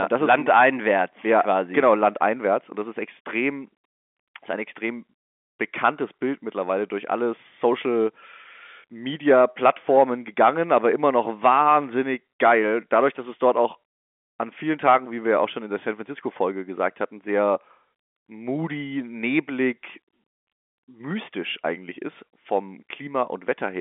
landeinwärts ein, quasi. Genau, landeinwärts. Und das ist extrem, ist ein extrem bekanntes Bild mittlerweile durch alles Social Media-Plattformen gegangen, aber immer noch wahnsinnig geil. Dadurch, dass es dort auch an vielen Tagen, wie wir auch schon in der San Francisco-Folge gesagt hatten, sehr moody, neblig, mystisch eigentlich ist, vom Klima und Wetter